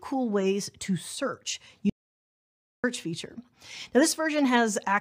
cool ways to search using search feature. Now, this version has